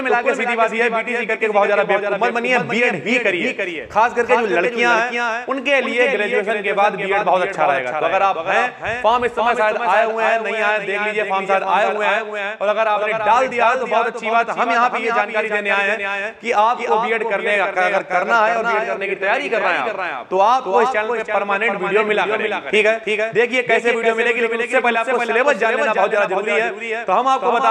तो कुल मिला के सीधी बात यह है बीटीसी करके बहुत ज़्यादा बेवकूफ़ मत बनिए बीएड ही करिए खास करके जो लड़कियां हैं उनके लिए ग्रेजुएशन के बाद बीएड बहुत अच्छा रहेगा तो अगर आप हैं फॉर्म इस समय शायद आए हुए हैं नहीं आए देख लीजिए फॉर्म शायद आए हुए हैं और अगर आपने डाल दिया है तो बहुत अच्छी बात हम यहाँ पर ये जानकारी देने आए हैं कि आपको बी करने का अगर करना है और बी करने की तैयारी कर रहे हैं आप तो आपको इस चैनल पे परमानेंट वीडियो मिला करेगी ठीक है देखिए कैसे वीडियो मिलेगी लेकिन उससे पहले आपको सिलेबस जान लेना बहुत ज़्यादा जरूरी है तो हम